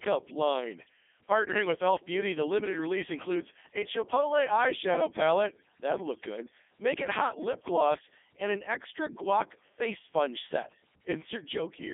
line. Partnering with Elf Beauty, the limited release includes a Chipotle eyeshadow palette. that would look good. Make it hot lip gloss and an extra guac face sponge set. Insert joke here.